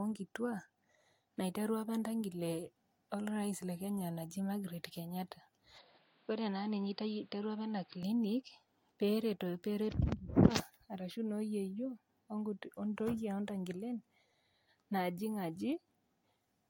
oo nkituaa naiterua opa entangile orais Le Kenya naji Margaret Kenyatta. Ore naa ninye neiterua opaena clinic peret inkitua arashu noo yieyio, ontoyie o ntangilen naajing aji,